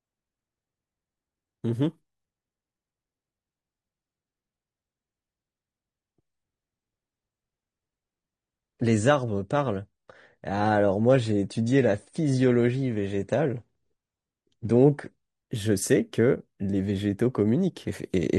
Mhm. Les arbres parlent. Ah, Alors moi j'ai étudié la physiologie végétale, donc je sais que les végétaux communiquent, eff- et-